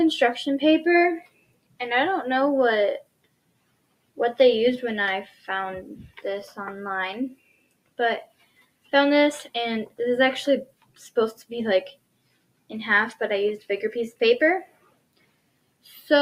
construction paper and I don't know what what they used when I found this online but found this and this is actually supposed to be like in half but I used a bigger piece of paper